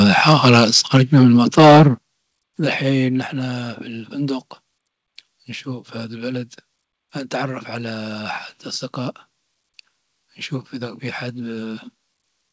خلاص وصلنا المطار ذلحين نحنا بالفندق بانشوف عذي البلد بانعرف على أصدقاء بانشوف اذا فيه حد